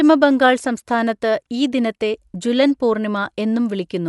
ബംഗാൾ സംസ്ഥാനത്ത് ഈ ദിനത്തെ ജുലൻ പൂർണിമ എന്നും വിളിക്കുന്നു.